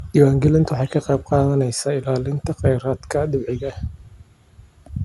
Diiwaangelintu waxay ka qayb qaadanaysaa ilaalinta khayraadka dabiiciga ah.